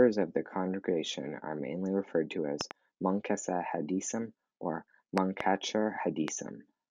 of the congregation are mainly referred to as "Munkacs Hasidim" or "Munkatcher Hasidim".